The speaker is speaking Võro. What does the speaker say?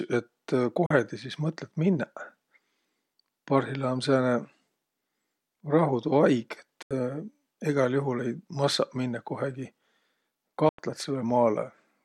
et kohe ti sis mõtlõt minnäq? Parhilla um sääne rahudu aig, et egäl juhul ei massaq minnäq kohegi kahtlatsõlõ maalõ.